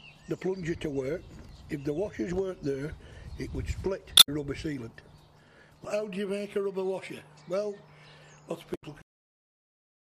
the plunger to work if the washers weren't there it would split rubber sealant how do you make a rubber washer? Well, lots of people can obviously,